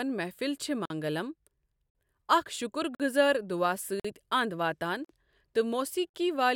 محفِل چھِ منگلم، اکھ شُکرگُزار دعا سۭتۍ اَنٛد واتان تہٕ موسیٖقی والِہ